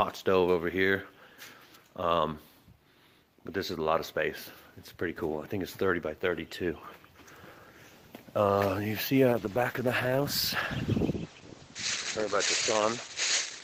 pot stove over here. Um, but this is a lot of space. It's pretty cool. I think it's 30 by 32. Uh, you see uh, the back of the house. Sorry about the sun.